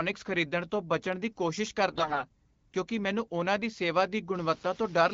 ਖ਼ਰੀਦਣ ਤੋਂ ਬਚਣ ਦੀ ਕੋਸ਼ਿਸ਼ ਕਰਦਾ ਹਾਂ ਕਿਉਂਕਿ ਮੈਨੂੰ ਉਨ੍ਹਾਂ ਦੀ ਸੇਵਾ ਦੀ ਗੁਣਵੱਤਾ ਤੋਂ ਡਰ